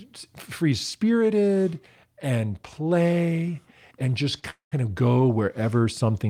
free spirited and play and just kind of go wherever something